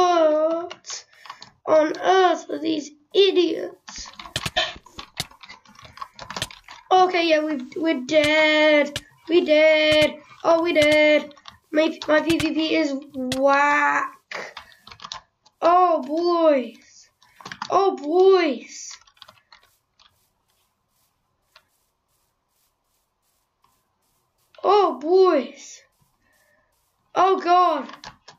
What on earth are these idiots? Okay, yeah, we we're dead. We dead. Oh, we dead. My my PvP is whack. Oh boys. Oh boys. Oh boys. Oh god.